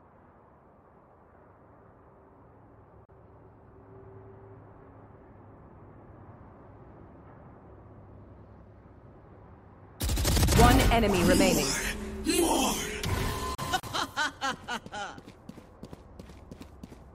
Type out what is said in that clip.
One enemy more, remaining. More.